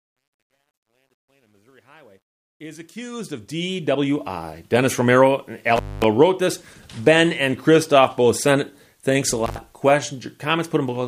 ran out of gas and landed plane on Missouri highway is accused of DWI. Dennis Romero and Alex Lowe wrote this. Ben and Christoph both sent it. Thanks a lot. Questions, comments, put them below.